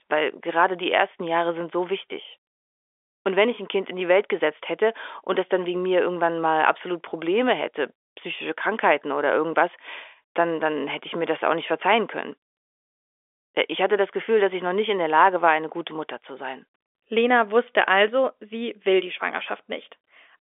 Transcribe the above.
weil gerade die ersten Jahre sind so wichtig. Und wenn ich ein Kind in die Welt gesetzt hätte und das dann wegen mir irgendwann mal absolut Probleme hätte, psychische Krankheiten oder irgendwas, dann, dann hätte ich mir das auch nicht verzeihen können. Äh, ich hatte das Gefühl, dass ich noch nicht in der Lage war, eine gute Mutter zu sein. Lena wusste also, sie will die Schwangerschaft nicht.